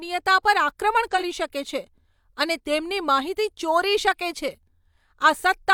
ગોપનીયતા પર આક્રમણ કરી શકે છે અને તેમની માહિતી ચોરી શકે છે. આ સત્તાનો